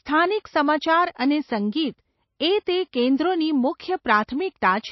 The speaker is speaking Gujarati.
સ્થાનિક સમાચાર અને સંગીત એ તે કેન્દ્રોની મુખ્ય પ્રાથમિકતા